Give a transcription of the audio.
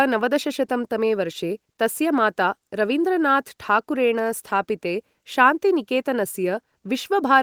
नवदशशतं तमे वर्षे, तस्य माता, रवीन्द्रनाथ ठाकुरेण स्थापिते शान्तिनिकेतनस्य